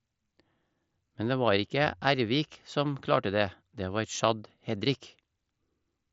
Men det var ikke Ervik som klarte det , det var Chad Hedrick.